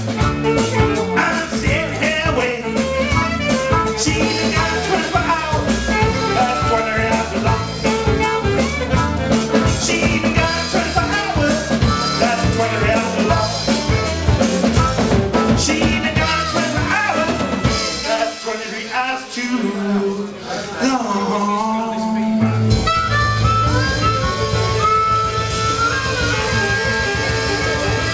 She